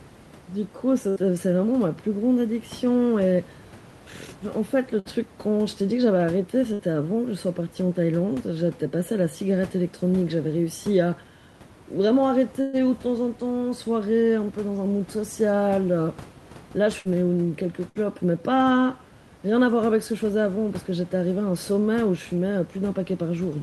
Du coup, c'était- c'est vraiment ma plus grande addiction. Et pff, en fait, le truc, quand je t'ai dit que j'avais arrêté, c'était avant que je sois partie en Thaïlande. J'étais passée à la cigarette électronique. J'avais réussi à vraiment arrêter ou de temps en temps, soirée, un peu dans un mood social. euh, Là, je fumais une- quelques clopes, mais pas rien à voir avec ce que je faisais avant, parce que j'étais arrivée à un sommet où je fumais euh, plus d'un paquet par jour,